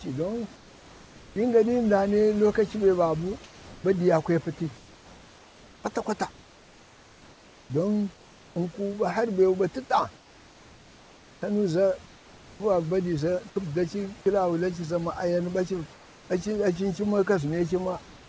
si don yim gaɗi mda ance lokaci be babə badayakwi apəti kwata kwata, don nkuu ɓa har biswu ɓa təta. tanu zu fəvək badi za kə laulala ci ma 'ayan ɓa’ aci əncəma ka zənə ci ma